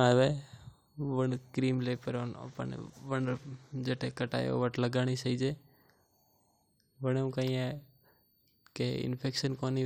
लगानी जिके हु थोडा